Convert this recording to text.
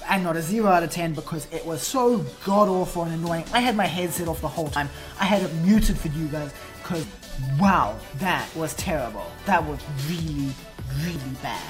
and not a 0 out of 10 because it was so god awful and annoying. I had my headset off the whole time. I had it muted for you guys because Wow, that was terrible. That was really, really bad.